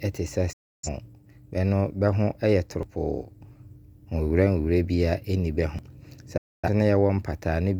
te sɛ 'Salmon', bɛ no bɛho yɛ torɔpoo, nwewerɛnwewerɛ bi ara nni bɛho. Saa nso na yɛwɔ mpataa no